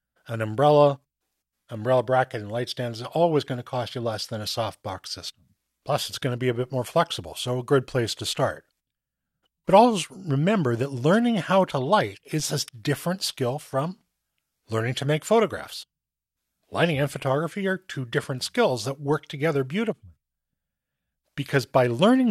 An umbrella, umbrella bracket, and light stand is always going to cost you less than a softbox system. Plus, it's going to be a bit more flexible, so a good place to start. But always remember that learning how to light is a different skill from learning to make photographs. Lighting and photography are two different skills that work together beautifully. Because by learning